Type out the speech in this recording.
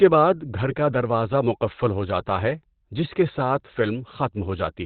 کے بعد گھر کا دروازہ مقفل ہو جاتا ہے، جس کے ساتھ فلم ختم ہو جاتی